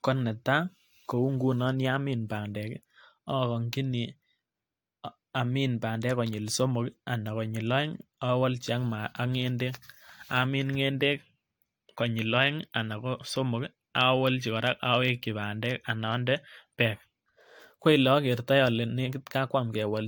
ko netai kou ingunon yamin pandek akonkini amin pandek konyil somok kii anan konyil oeng owolji ak ngendek, amin ngende kokonyil oeng anan ko somok kii owolji koraa pandek anan onde peek, ko ole okertoi ole nekit kokwam kewolji